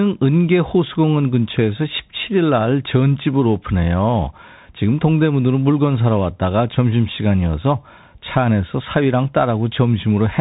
은계 호수공원 근처에서 17일 날 전집을 오픈해요. 지금 동대문으로 물건 사러 왔다가 점심시간이어서 차 안에서 사위랑 딸하고 점심으로